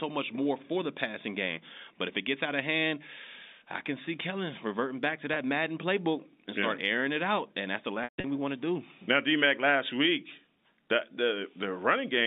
so much more for the passing game. But if it gets out of hand, I can see Kellen reverting back to that Madden playbook and start yeah. airing it out. And that's the last thing we want to do. Now, D Mac, last week, the the running game